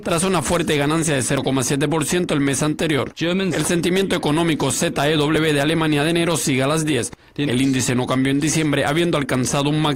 tras una fuerte ganancia de 0,7% el mes anterior. El sentimiento económico ZEW de Alemania de enero sigue a las 10. El índice no cambió en diciembre, habiendo alcanzado un